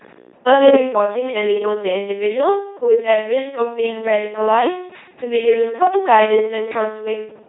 early reporting enables the individual who is at risk of becoming radicalised to be given proper guidance and counselling